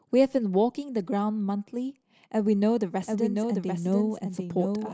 we have walking the ground monthly and we know the residents and they know and support